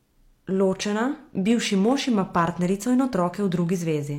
Ločena, bivši mož ima partnerico in otroke v drugi zvezi.